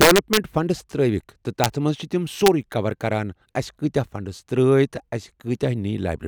development funds ترأیِکھ تہٕ تَتھ منٛز چھ تِم سورٕے کوَر کران اَسہِ کۭتیاہ فنٛڈٔس ترأے یا اَسہِ کۭتیاہ نی لایبریری